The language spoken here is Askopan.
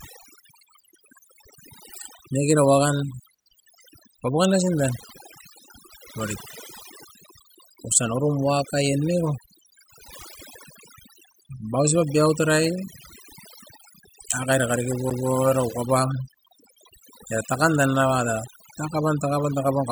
nangakera wakan kopoana sindan oirit, osan auro mua kain neko bausup biaot orai'e akai raka reke pouaro okapan ea taka andan nou'a da, takaban, takaban, takaban